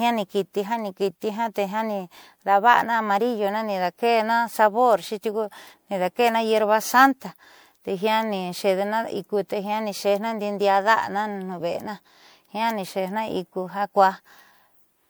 daake'ena.